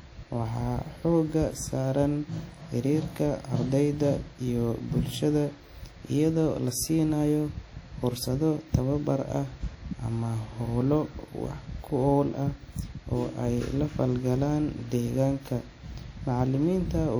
waxay xooga saaraan xiriirka ardayda iyo bulshada, iyadoo la siinayo fursado tababar ah ama hawlo wax ku ool ah oo ay la falgalaan deegaanka. Macallimiinta